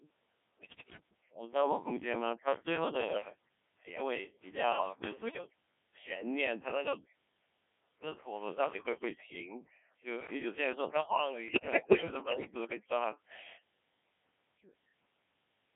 哦，《盗梦空间》吗？它最后的结尾比较就是有悬念，它那个这个陀螺到底会不会停？就 有些人说它晃了一下，有些人说它一直会转，